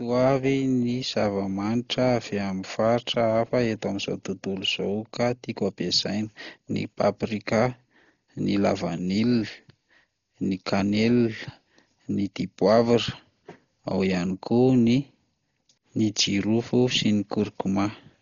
Reto avy ny zava-manitra avy amin'ny faritra hafa eto amin'zao tontolo zao ka tiako ampiasaina: ny paprika, ny lavanila, ny kanelina, ny dipoavra, ao ihany koa ny- ny jirofo sy ny curcuma.